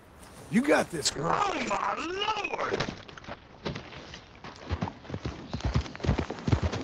You got this, girl. Oh, my lord!